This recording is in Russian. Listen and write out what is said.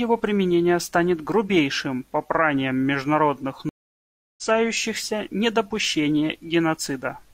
его применение станет грубейшим попранием международных касающихся недопущения геноцида.